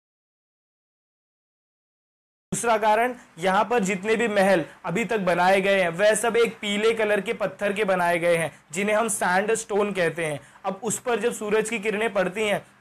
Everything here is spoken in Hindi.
दूसरा कारण यहाँ पर जितने भी महल अभी तक बनाए गए हैं वह सब एक पीले कलर के पत्थर के बनाए गए हैं जिन्हें हम सैंड स्टोन कहते हैं अब उस पर जब सूरज की किरणें पड़ती हैं